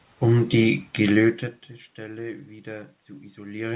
Um die gelötete Stelle wieder zu isolieren,